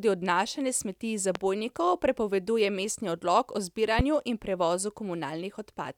tudi odnašanje smeti iz zabojnikov prepoveduje mestni odlok o zbiranju in prevozu komunalnih